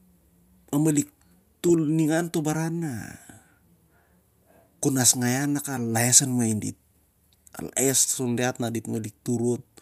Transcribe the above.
a malik tol ningan to baran na kon askai iau na la la es an main dit al laes on diat na dit malik tar ot